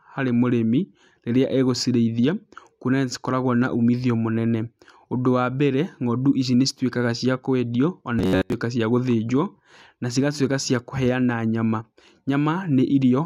harĩ mũrĩmi, rĩrĩa egũcirĩithia, kuona nĩ cikoragwo na umithio mũnene. Ũnd ũwa mbere, ng'ondu ici nĩ cituĩkaga cia kwendio, ona igatuĩka cia gũthĩnjwo, na cigatuĩka cia kũheana nyama. Nyama nĩ irio